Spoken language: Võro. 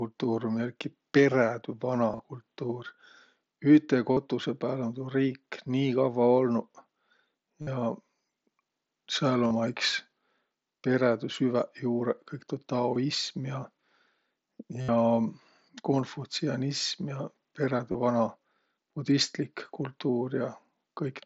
kultuur um jälki perädü vana kultuur. Üte kotusõ pääl um tuu riik nii kavva olnuq. Ja sääl ummaq iks perädü süväq juurõq, kõik tuu taoism ja konfutsianism ja perädü vana budistlik kultuur ja kõik